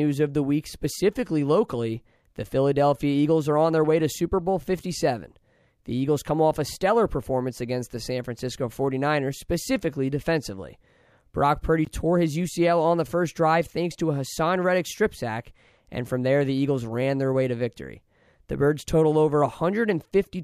news of the week, specifically locally, the Philadelphia Eagles are on their way to Super Bowl 57. The Eagles come off a stellar performance against the San Francisco 49ers, specifically defensively. Brock Purdy tore his UCL on the first drive thanks to a Haason Reddick strip sack, and from there the Eagles ran their way to victory. The Birds total over 150